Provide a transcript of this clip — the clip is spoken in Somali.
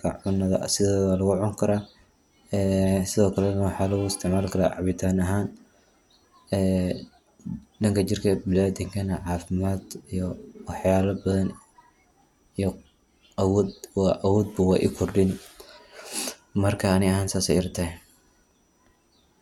cunada sideeda waa lagu cuni kara ee sidokalena waxaa lagu isticmaali kara cabitan ahaan ee dhanka jirka biniadamkana caafimad ee waxyala badan aya awood u kordhini marka ani ahaan sas ayey ila tahay.